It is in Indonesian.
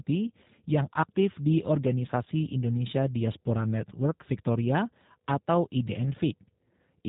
Santi yang aktif di organisasi Indonesia Diaspora Network Victoria atau IDNVIC.